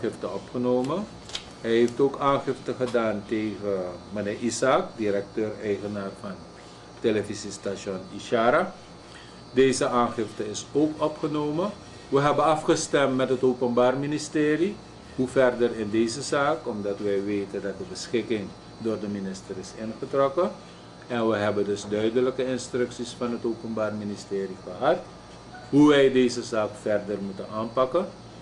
aangifte opgenomen. Hij heeft ook aangifte gedaan tegen meneer Isaac, directeur-eigenaar van televisiestation Ishara. Deze aangifte is ook opgenomen. We hebben afgestemd met het Openbaar Ministerie hoe verder in deze zaak, omdat wij weten dat de beschikking door de minister is ingetrokken. En we hebben dus duidelijke instructies van het Openbaar Ministerie gehad hoe wij deze zaak verder moeten aanpakken.